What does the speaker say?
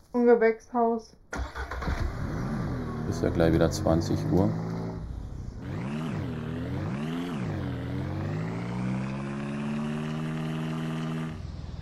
Im Gewächshaus. Ist ja gleich wieder 20 Uhr.